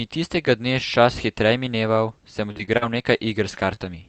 mi tistega dne čas hitreje mineval, sem odigral nekaj iger s kartami.